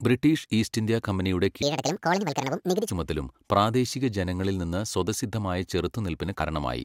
British East India കമ്പനിയുടെ കീഴടക്കലും കോളനിവൽക്കരണവും നികുതി ചുമത്തലും പ്രാദേശിക ജനങ്ങളിൽ നിന്ന് സ്വതസിദ്ധമായ ചെറുത്തുനിൽപ്പിന് കാരണമായി.